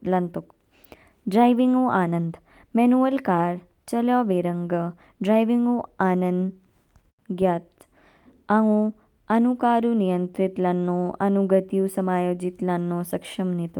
लानटुक। ड्राइविंगु आनंद मैनुअल कार चलयो बेरंगा ग ड्राइविंगो आनंद ज्ञात। आंगु अणुकारू नियंत्रित लन्नो, अनुगतिव समायोजित लन्नो सक्षम नीतू।